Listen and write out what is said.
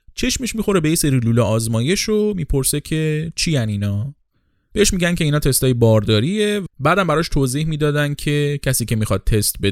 چشمش میخوره به یه سری لوله آزمایش و میپرسه که چی یعنی اینا بهش میگن که اینا تستای بارداریه بعدم براش توضیح میدادن که کسی که میخواد تست